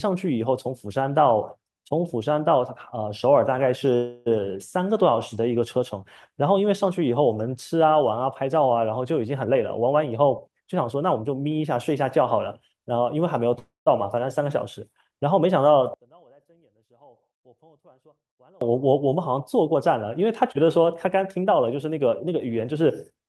上去以后，从釜山到从釜山到呃首尔大概是三个多小时的一个车程，然后因为上去以后，我们吃啊、玩啊、拍照啊，然后就已经很累了，玩完以后就想说，那我们就眯一下、睡一下觉好了，然后因为还没有到嘛，反正三个小时，然后没想到，等到我在睁眼的时候，我朋友突然说：“完了，我我我们好像坐过站了。”因为他觉得说他刚刚听到了，就是那个那个语言，就是